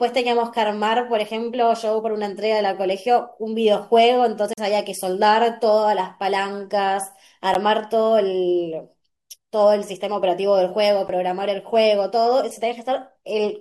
teníamos que armar, por ejemplo, yo por una entrega de la colegio, un videojuego, entonces había que soldar todas las palancas, armar todo el, todo el sistema operativo del juego, programar el juego, todo. Se tenía que estar el